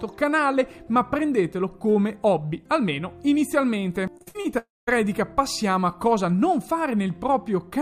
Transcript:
canale, ma prendetelo come hobby, almeno inizialmente. Finita predica, passiamo a cosa non fare nel proprio